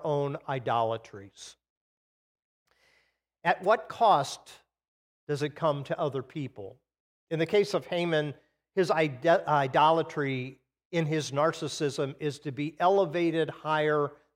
own idolatries. At what cost does it come to other people? In the case of Haman, his idolatry in his narcissism is to be elevated higher